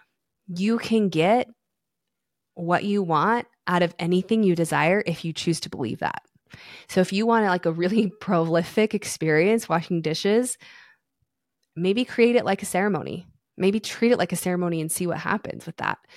you can get what you want out of anything you desire if you choose to believe that. So if you want like a really prolific experience washing dishes, maybe create it like a ceremony. Maybe treat it like a ceremony and see what happens with that.